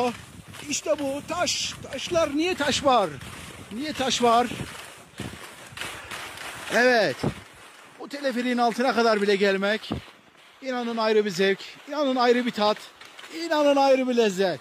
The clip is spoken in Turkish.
İşte bu. Taş. Taşlar niye taş var? Niye taş var? Evet. Bu teleferinin altına kadar bile gelmek İnanın ayrı bir zevk, inanın ayrı bir tat, inanın ayrı bir lezzet.